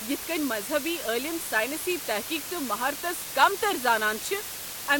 یتھ کٔنۍ مزہبی عٲلِم ساینسی تحقیق تہٕ مہارتس كمتر زانان چھ، امہ